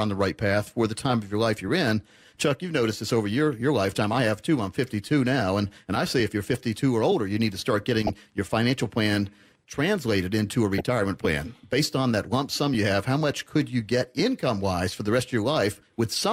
on the right path for the time of your life you're in. Chuck, you've noticed this over your, your lifetime. I have too. I'm 52 now. And, and I say if you're 52 or older, you need to start getting your financial plan translated into a retirement plan. Based on that lump sum you have, how much could you get income wise for the rest of your life with some